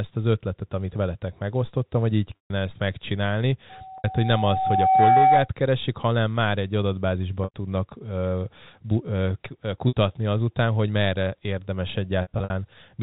ezt az ötletet, amit veletek megosztottam, hogy így kéne ezt megcsinálni. Tehát, hogy nem az, hogy a kollégát keresik, hanem már egy adatbázisban tudnak ö, bu, ö, kutatni azután, hogy merre érdemes egyáltalán,